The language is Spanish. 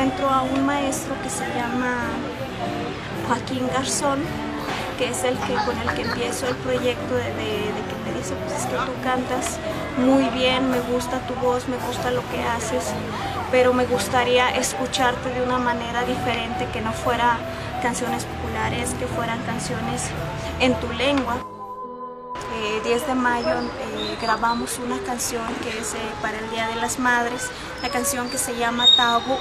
a un maestro que se llama Joaquín Garzón, que es el que con el que empiezo el proyecto de, que me dice pues es que tú cantas muy bien, me gusta tu voz, me gusta lo que haces, pero me gustaría escucharte de una manera diferente que no fuera canciones populares, que fueran canciones en tu lengua. 10 eh, de mayo eh, grabamos una canción que es eh, para el Día de las Madres, la canción que se llama Taubung.